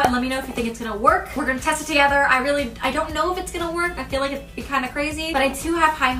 and let me know if you think it's gonna work. We're gonna test it together. I really, I don't know if it's gonna work. I feel like it'd be kind of crazy, but I do have high